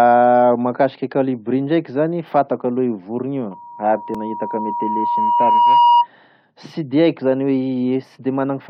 Mahakasiky e kôlibria ndraiky zany fantako aloa io vorogn'io e ary tena hitako ame télé sy ny tariny fa sy de haiko zany ary i- sy de managny